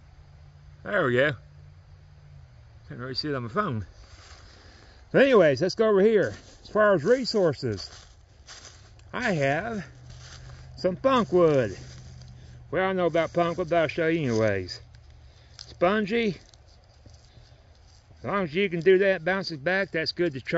There we go. Can't really see it on my phone. But anyways, let's go over here. As far as resources, I have some wood. We all know about wood, but I'll show you anyways. Spongy. As long as you can do that, bounces back, that's good to